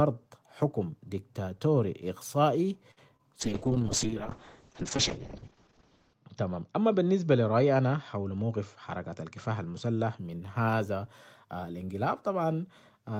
حكم دكتاتوري إقصائي سيكون مصيره الفشل يعني تمام أما بالنسبة لرأيي أنا حول موقف حركات الكفاح المسلح من هذا آه، الانقلاب طبعا آه،